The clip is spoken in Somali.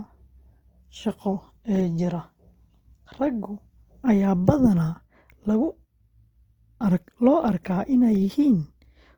shaqo ee jira. Ragga ayaa badanaa lagu arkaa inay yihiin